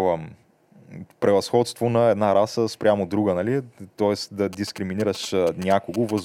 превъзходство на една раса спрямо друга, нали? Тоест да дискриминираш някого